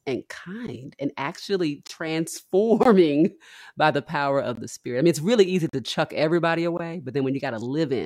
and kind and actually transforming by the power of the Spirit. I mean, it's really easy to chuck everybody away, but then when you got to live